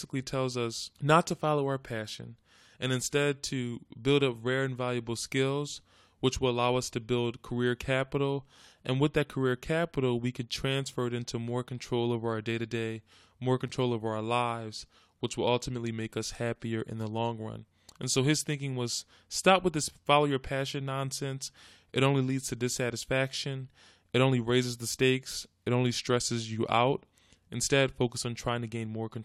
tells us not to follow our passion and instead to build up rare and valuable skills, which will allow us to build career capital. And with that career capital, we could transfer it into more control over our day to day, more control over our lives, which will ultimately make us happier in the long run. And so his thinking was stop with this follow your passion nonsense. It only leads to dissatisfaction. It only raises the stakes. It only stresses you out. Instead, focus on trying to gain more